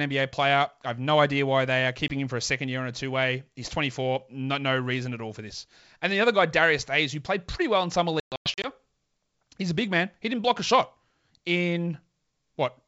NBA player. I've no idea why they are keeping him for a second year on a two-way. He's 24. No, no reason at all for this. And the other guy, Darius Days, who played pretty well in summer league last year. He's a big man. He didn't block a shot in what